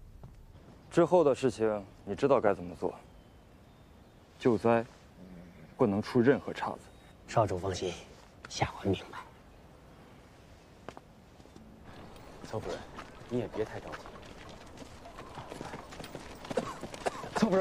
之后的事情你知道该怎么做。救灾，不能出任何岔子。少主放心，下官明白。曹夫人，你也别太着急。曹夫